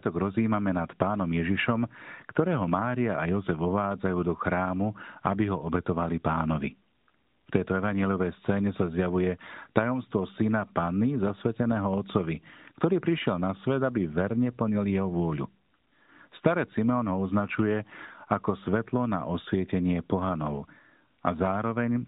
rozímame nad pánom Ježišom, ktorého Mária a Jozef ovádzajú do chrámu, aby ho obetovali pánovi. V tejto evanielovej scéne sa zjavuje tajomstvo syna panny zasveteného otcovi, ktorý prišiel na svet, aby verne plnil jeho vôľu. Staré Simeon ho označuje ako svetlo na osvietenie pohanov a zároveň